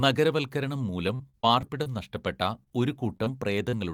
നഗരവൽക്കരണം മൂലം പാർപ്പിടം നഷ്ടപ്പെട്ട ഒരു കൂട്ടം പ്രേതങ്ങളുടെ